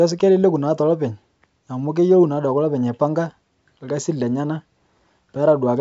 keleleku naa telopeny amu keyelou naa duake lopeny aipang'a lkazin lenyanaa peara duake